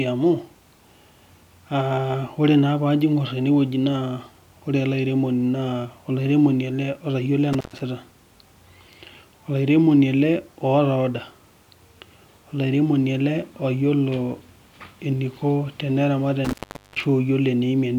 pii amu aa ore naa paajo aigorr ene wueji naa ore ele airemoni naa, olairemoni ele otayiolo eneesita, olairemoni ele oota order olairemoni ele oyiolo eniko teneramat oyiolo eneimie